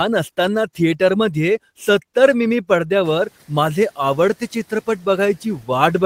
असताना थिएटरमध्ये सत्तर मि.मी. पडद्यावर माझे आवडते चित्रपट बघायची वाट